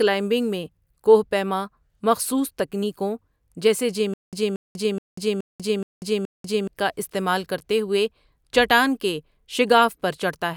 climbing میں، کوہ پیما مخصوص تکنیکوں جیسے جیمنگ، بیک کا استعمال کرتے ہوئے چٹان کے شگاف پر چڑھتا